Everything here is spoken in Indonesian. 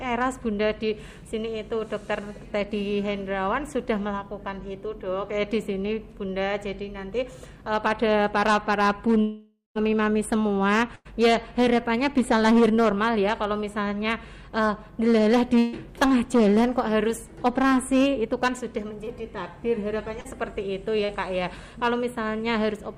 eras bunda di sini itu dokter Teddy Hendrawan sudah melakukan itu dok eh di sini bunda jadi nanti uh, pada para para bunda mami-mami semua ya harapannya bisa lahir normal ya kalau misalnya uh, dilelah di tengah jalan kok harus operasi itu kan sudah menjadi takdir harapannya seperti itu ya kak ya kalau misalnya harus